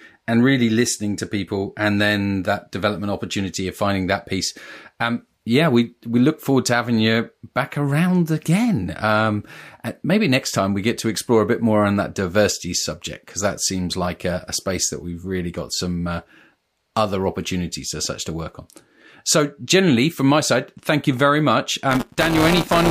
and really listening to people and then that development opportunity of finding that piece. Um, yeah, we, we look forward to having you back around again. Um, maybe next time we get to explore a bit more on that diversity subject because that seems like a, a, space that we've really got some uh, other opportunities as such to work on. So, generally, from my side, thank you very much. Um, Daniel, any final